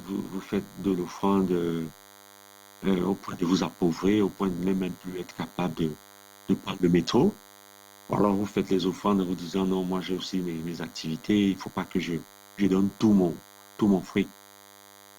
vous, vous faites de l'offrande euh, euh, au point de vous appauvrir, au point de ne même plus être capable de, de prendre le métro? Ou alors vous faites les offrandes en vous disant non, moi j'ai aussi mes, mes activités, il faut pas que je, je donne tout mon, tout mon fruit.